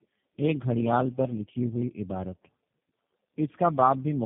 ایک گھڑیال پر لکھی ہوئی عبارت اس کا باپ بھی